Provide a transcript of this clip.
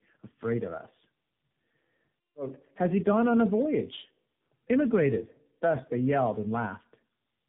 afraid of us? Quote, Has he gone on a voyage? Immigrated? Thus they yelled and laughed.